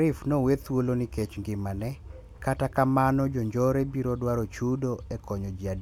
nowe thuolo nikech ngima ne, kata kamano jonjore biro dwaro chudo e konyo jiadek